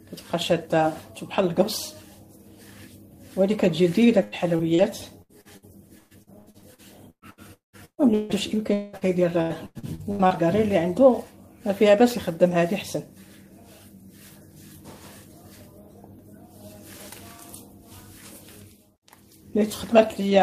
كتبقى شاده بحال القوس وهذه كتجي لذيذه في الحلويات وملي ما عندوش امكانيات كيدير آه، لا مارغارين اللي عنده ما فيها باس يخدم هذه حسن اللي تخدمات ليا